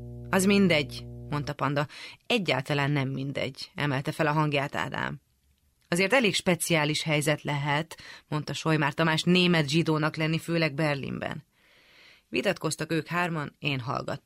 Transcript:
Az mindegy, mondta Panda. Egyáltalán nem mindegy, emelte fel a hangját Ádám. Azért elég speciális helyzet lehet, mondta Solymár Tamás, német zsidónak lenni, főleg Berlinben. Vitatkoztak ők hárman, én hallgattam.